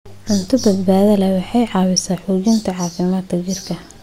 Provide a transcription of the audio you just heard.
Cunto badbaado leh waxay caawisaa xoojinta caafimaadka jidhka.